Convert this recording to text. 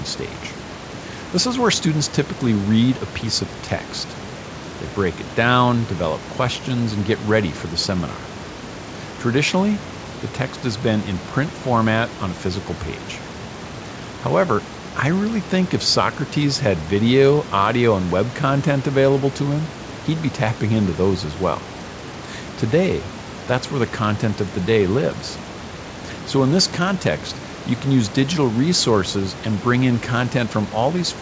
stage. This is where students typically read a piece of text. They break it down, develop questions, and get ready for the seminar. Traditionally, the text has been in print format on a physical page. However, I really think if Socrates had video, audio, and web content available to him, he'd be tapping into those as well. Today, that's where the content of the day lives. So, in this context, you can use digital resources and bring in content from all these